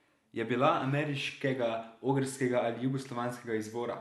Je bila ameriškega, ogrskega ali jugoslovanskega izvora?